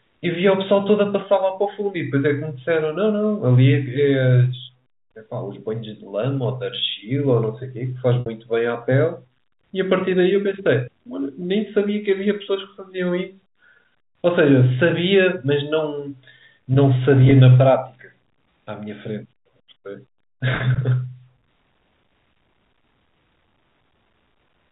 E via o pessoal todo a passar lá para o fundo e depois é que me disseram, não, não, ali é, é as- epá, os banhos de lama ou de argila ou não sei o quê, que faz muito bem à pele. E a partir daí eu pensei, "Mano, nem sabia que havia pessoas que faziam isso. Ou seja, sabia, mas não, não sabia na prática à minha frente.